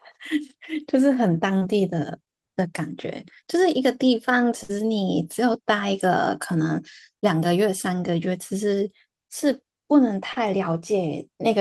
就是很当地的的感觉，就是一个地方，其实你只有待一个可能两个月、三个月，其实是不能太了解那个